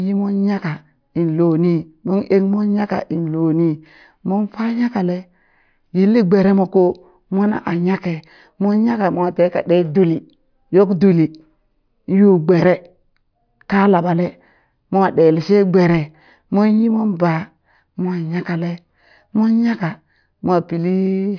mon nyaka in lo nii mon eng mon nyaka in lo nii mon faa nyakale yilli gberemo ko mona nyake mon nyaka mo teka ɗe duli yok duli yu gbere kalaɓale mwa ɗele she gbere monyi mon ɓa mo nyakale mon nyaka mo pili